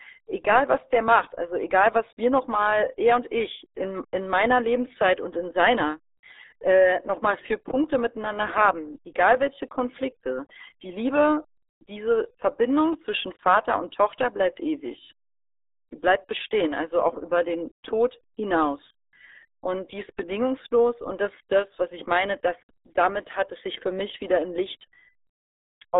egal was der macht, also egal was wir noch mal, er und ich, in, in meiner Lebenszeit und in seiner, äh, noch mal für Punkte miteinander haben, egal welche Konflikte, die Liebe, diese Verbindung zwischen Vater und Tochter bleibt ewig die bleibt bestehen, also auch über den Tod hinaus. Und dies bedingungslos und das ist das, was ich meine, dass damit hat es sich für mich wieder in Licht